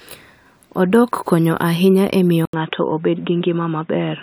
Odok konyo ahinya e miyo ng'ato obed gi ngima maber.